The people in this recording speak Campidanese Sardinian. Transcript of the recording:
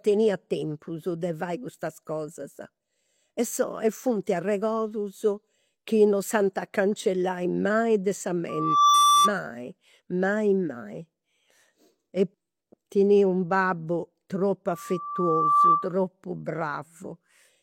tenia tempus de fai custas cosas. E sono e funt arregodus chi non s'ant cancellai mai de sa menti, mai mai mai. Tenia u' babbu tropu afetuosu, tropu bravu,